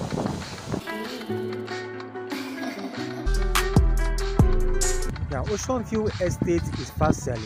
Ocean View Estate is fast